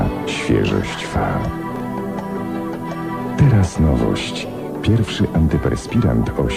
świeżość fa. Teraz nowość. Pierwszy antyperspirant o